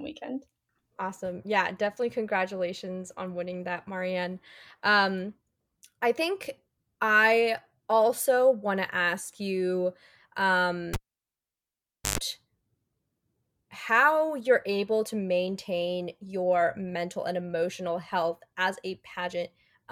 weekend. Awesome, yeah, definitely congratulations on winning that, Marianne. Um, I think I also want to ask you um, how you're able to maintain your mental and emotional health as a pageant